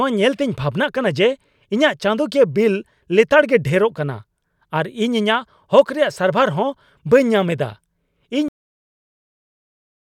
ᱧᱮᱞᱛᱮᱧ ᱵᱷᱟᱵᱱᱟᱜ ᱠᱟᱱᱟ ᱡᱮ ᱤᱧᱟᱹᱜ ᱪᱟᱸᱫᱳᱠᱤᱭᱟᱹ ᱵᱤᱞ ᱞᱮᱛᱟᱲᱜᱮ ᱰᱷᱮᱨᱚᱜ ᱠᱟᱱᱟ, ᱟᱨ ᱤᱧ ᱤᱧᱟᱹᱜ ᱦᱚᱠ ᱨᱮᱭᱟᱜ ᱥᱟᱨᱵᱷᱟᱨ ᱦᱚᱸ ᱵᱟᱹᱧ ᱧᱟᱢ ᱮᱫᱟ ᱾ᱤᱧ